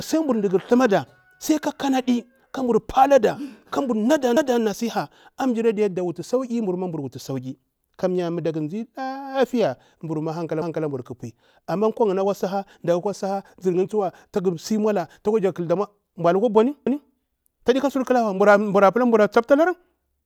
sai mbur dukur thamaɗa sai ka kanaɗi, sai kabur palada kabur nada nasiha kada wutu sauki kada wutu sauki kamya ma mbur zhi lafiya hankala mbur ƙa pipil. amman laka ƙa luha, na yinni ƙa pipi, laka ƙa luha, na yinni ƙa suha, gar msi maula, takwa jaktu ƙal damau tadi ka sur ƙarawa ai mbura lukwa buni adi kal kal wa mbura pila mbura tsabtalari,